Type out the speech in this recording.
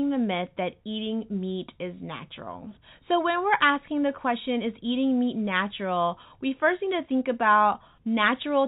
the myth that eating meat is natural. So, when we're asking the question, is eating meat natural? We first need to think about natural